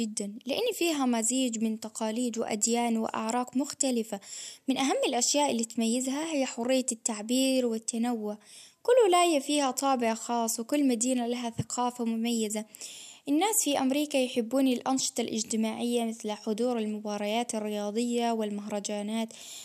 جدا، لإن فيها مزيد من تقاليد وأديان وأعراف مختلفة، من أهم الأشياء اللي تميزها هي حرية التعبير والتنوع، كل ولاية فيها طابع خاص ،وكل مدينة لها ثقافة مميزة، الناس في ،مريكا يحبون الأنشطة الإجتماعية ،مثل حضور المباريات الرياضية، والمهرجانات